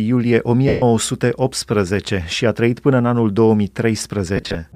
iulie 1918 și a trăit până în anul 2013.